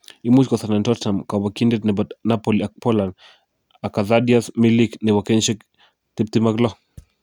Imuch kosainen Tottenham kobokyindet nebo Napoli ak Poland Arkadiusz Milik, nebo kenyisiek 26